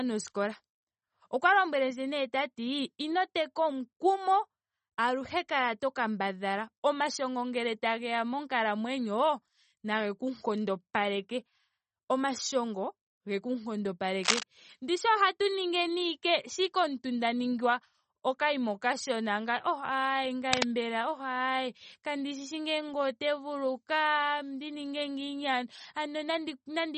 mana oskola. Okwa lombwelendje nee tati ino teka omukumo. aluhe kala to kambadhala. omashongo ngele tageya monkalamwenyo nage ku nkondopaleke. omashongo geku nkondopaleke. Ndishi ohatu ningine ashike shampa omuntu nda ningwa okanima okashona ngame oh aee ngaye mbela oh aee kandishishi ngele otandi vulu kaa. ondi ninge ngiini ano. ano nandiikuhe